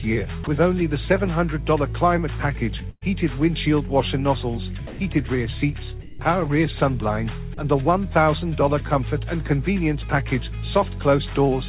year, with only the $700 climate package, heated windshield washer nozzles, heated rear seats, power rear sunblind, and the $1,000 comfort and convenience package, soft closed doors,